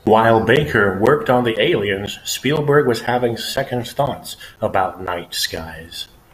While Baker worked on the aliens, Spielberg was having second thoughts about "Night Skies".